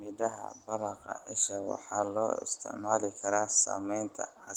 Midhaha baqala isha waxaa loo isticmaali karaa sameynta